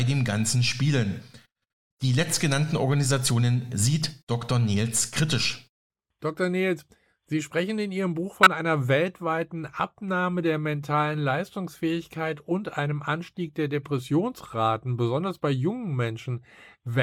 dem Ganzen spielen. Die letztgenannten Organisationen sieht Dr. Nils kritisch. Dr. Nils, Sie sprechen in Ihrem Buch von einer weltweiten Abnahme der mentalen Leistungsfähigkeit und einem Anstieg der Depressionsraten, besonders bei jungen Menschen.